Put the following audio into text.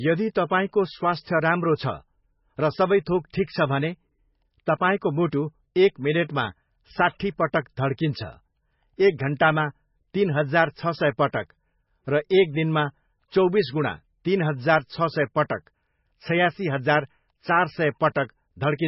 यदि तपाईँको स्वास्थ्य राम्रो छ र सबैथोक ठिक छ भने तपाईँको मुटु एक मिनेटमा साट्ठी पटक धड्किन्छ एक घन्टामा तिन हजार छ सय पटक र एक दिनमा चौबिस गुणा तिन हजार छ सय पटक, छयासी हजार चार सय पटक धड्किन्छ।